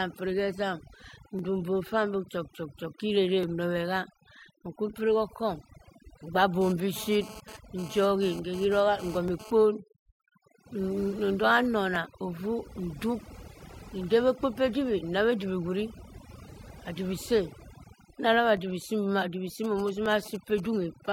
Mpiri hezam ntum bom bi chok chok hirerek nnobhe ha. nkwu impire hogham. Mgba bom bishit. njohi nkhe ghiroha nhoma ekpon ntogha nnona offu, nduk. Ndi debhekpo pah edidhi nrabha edibhi wuri. Adibhi sii e. dina rabha adibhi sii mboma, adibhi sii mboma mozima asii pa edung e